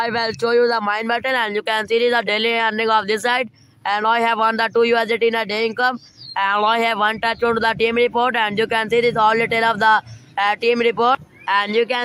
I will show you the mine button and you can see the daily earning of this side and I have won the 2 USDT in a day income and I have one touch on the team report and you can see this all detail of the uh, team report and you can